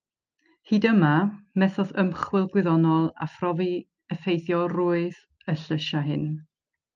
Hyd yma, methodd ymchwil gwyddonol â phrofi effeithiolrwydd y llysiau hyn.